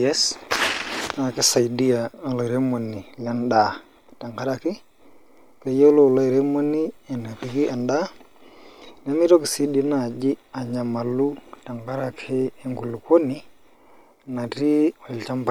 naa kei saidia olaremoni lee ndaa tenkaraki keyiolou ilo aremoni enepiki endaa nemeitoki sii naaji anyamalu tenkaraki enkulukuoni natii olchampa